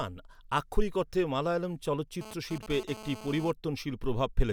আক্ষরিক অর্থে মালয়ালম চলচ্চিত্র শিল্পে একটি পরিবর্তনশীল প্রভাব